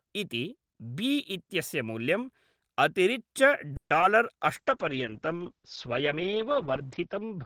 इति बी इत्यस्य मूल्यम् अतिरिच्य डालर् अष्ट पर्यन्तं स्वयमेव वर्धितं